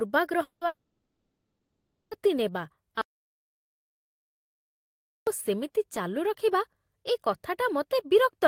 ପୂର୍ବାଗ୍ରହ ଦ୍ୱାରା ନିଷ୍ପତ୍ତି ନେବା, ସେମିତି ଚାଲୁରଖିବା, ଏ କଥାଟା ମତେ ବିରକ୍ତ